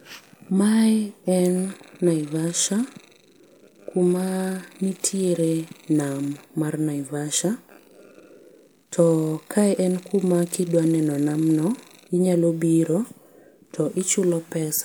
Mae en Naivasha. Kuma nitiere nam mar Naivasha. To kae en kuma kidwa neno nam no inyalo biro to ichulo pesa